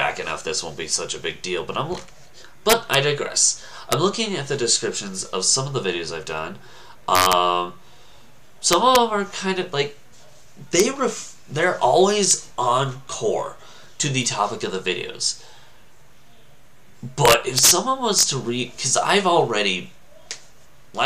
back enough, this won't be such a big deal, but I'm, but I digress. I'm looking at the descriptions of some of the videos I've done. Um, some of them are kind of like, they ref, they're always on core to the topic of the videos. But if someone was to read, because I've already, like